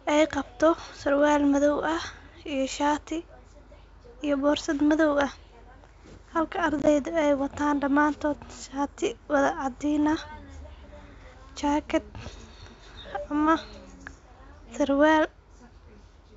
ay qabto surwal madow ah iyo shati iyo borsad madow ah .Halka ardayda ay wadaa wataan damantod shati wada cadin ah ,jakad ama surwal